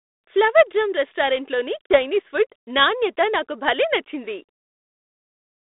Flower Drum రెస్టారెంట్లోని Chinese food నాణ్యత నాకు భలే నచ్చింది.